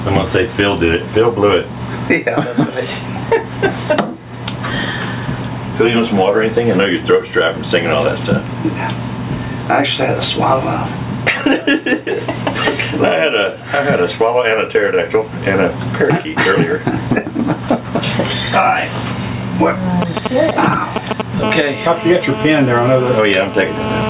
I'm gonna say Phil did it. Phil blew it. Yeah, that's right. Phil, you want some water or anything? I know your throat's dry from singing all that stuff. I actually had a swallow. I had a I had a swallow and a pterodactyl and a parakeet earlier. Alright. What? Okay. Huck, you got your pen there. I know that Oh yeah, I'm taking that.